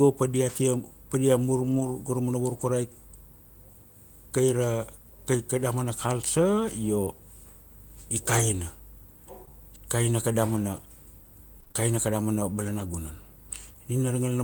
go padia tia, pa dia murmur go ra mana varkurai, kai ra, tai kada mana culture io, i kaina. I kaina kada mana, kaina kada mana, kaina kada mana balana gunan. Nina ra ngal na